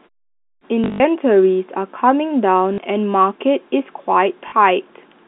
inventories are coming down and market is quite tight